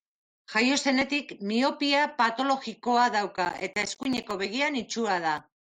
Jaio zenetik miopia-patologikoa dauka eta eskuineko begian itsua da.